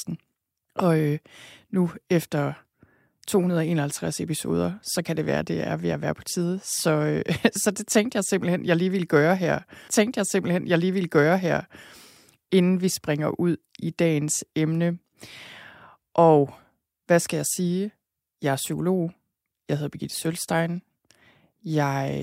Og øh, nu efter 251 episoder, så kan det være, det er ved at være på tide. Så, øh, så det tænkte jeg simpelthen, jeg lige ville gøre her, inden vi springer ud i dagens emne. Og hvad skal jeg sige? Jeg er psykolog. Jeg hedder Birgitte Sølstein. Jeg